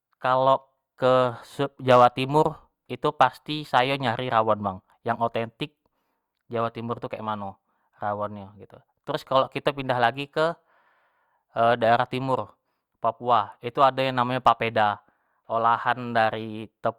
Kalo ke sep jawa timur pasti sayo nyari rawon bang, yang otentik jawo timur tu kek mano rawon nyo gitu, terus kalo kito pindah lagi ke daerah timur papua, itu ado yang namonyo papeda olahan dari